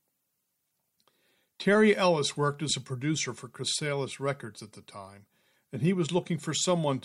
Terry Ellis worked as a producer for Chrysalis Records at the time, and he was looking for someone